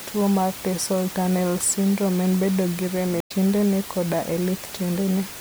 tuwo mar tarsal tunnel syndrome en bedo gi rem e tiendene koda e lith tiendene.